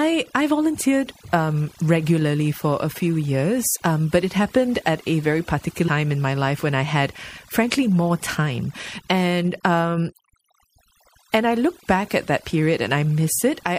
I I volunteered um, regularly for a few years, um, but it happened at a very particular time in my life when I had, frankly, more time and. Um, and I look back at that period and I miss it. I,